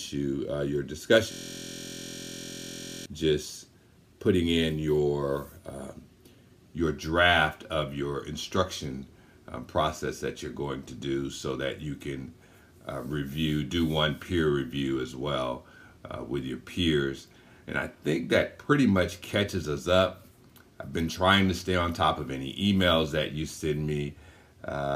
issue. Uh, your discussion just putting in your um, your draft of your instruction um, process that you're going to do so that you can uh, review, do one peer review as well uh, with your peers. And I think that pretty much catches us up. I've been trying to stay on top of any emails that you send me, uh,